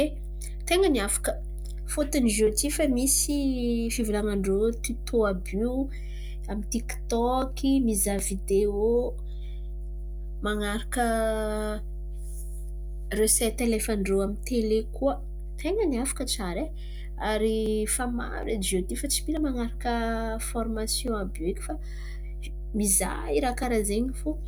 ai ten̈any afaka fôton̈y ziô ty misy fivolan̈an-drô tiotô àby io amy ny tiktoky mizaha videô, man̈araka resety alefan-drô amy ny tele koa ten̈a afaka tsara ai. Ary efa maro ziô ty tsy mila man̈araka formasion àby io eky fa mizàha raha karazen̈y fo